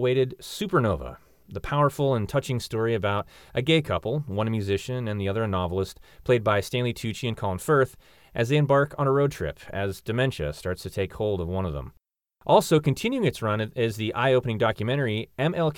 awaited Supernova, the powerful and touching story about a gay couple, one a musician and the other a novelist, played by Stanley Tucci and Colin Firth, as they embark on a road trip as dementia starts to take hold of one of them. Also, continuing its run is the eye opening documentary MLK